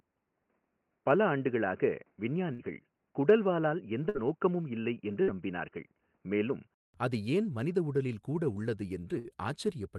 பல ஆண்டுகளாக, விஞ்ஞானிகள் குடல்வாலால் எந்த நோக்கமும் இல்லை என்று நம்பினார்கள், மேலும் அது ஏன் மனித உடலில் கூட உள்ளது என்று ஆச்சரியப்பட்டனர்.